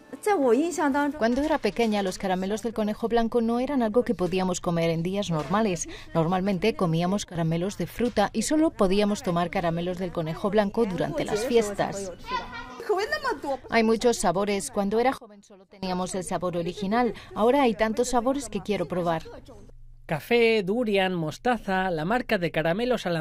Cuando era pequeña, los caramelos del conejo blanco no eran algo que podíamos comer en días normales. Normalmente comíamos caramelos de fruta y solo podíamos tomar caramelos del conejo blanco durante las fiestas. Pues. Hay muchos sabores. Cuando era joven solo teníamos el sabor original. Ahora hay tantos sabores que quiero probar. Café, durian, mostaza, la marca de caramelos ha